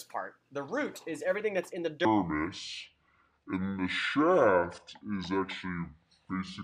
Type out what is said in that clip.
part. The root is everything that's in the dermis, and the shaft is actually basically